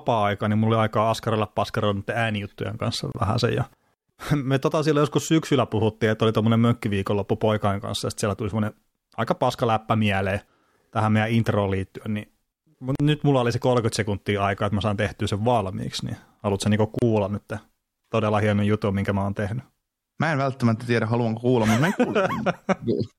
vapaa-aika, niin mulla oli aikaa askarella paskarella niiden äänijuttujen kanssa vähän sen. Ja me tota siellä joskus syksyllä puhuttiin, että oli tuommoinen mökkiviikonloppu poikain kanssa, ja siellä tuli semmoinen aika paska läppä mieleen tähän meidän introon liittyen, niin nyt mulla oli se 30 sekuntia aikaa, että mä saan tehtyä sen valmiiksi, niin haluatko niinku kuulla nyt todella hieno jutun, minkä mä oon tehnyt? Mä en välttämättä tiedä, haluan kuulla, mutta mä en kuulla.